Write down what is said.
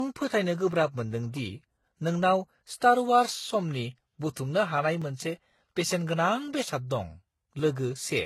फोथायनो गोब्राब मोन्दों दि नोंनाव स्टार वार्स समनि बुथुमनो हानाय मोनसे बेसेनगोनां बेसाद दं! (लोगो 1)